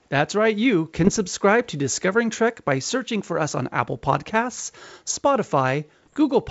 that's right, you, can subscribe to Discovering Trek by searching for us on Apple Podcasts, Spotify, Google